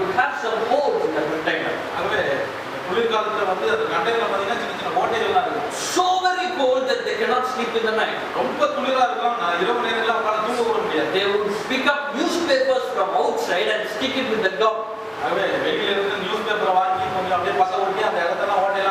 would have some holes in the container ஆகவே குளிர்காலத்துல வந்து அந்த கண்டெய்னர் பாத்தீங்கன்னா சின்ன சின்ன ஓட்டைகள்லாம் இருக்கும் so very cold that they cannot sleep in the night ரொம்ப குளிரா இருக்கும் நான் இரவு நேரத்துல உட்கார்ந்து தூங்க கூட முடியாது they would pick up newspapers from outside and stick it with the dog ஆகவே வெளியில இருந்து நியூஸ் பேப்பரை வாங்கி கொஞ்சம் அப்படியே பச ஓட்டி அந்த இடத்தெல்லாம் ஓட்டையெல்லாம்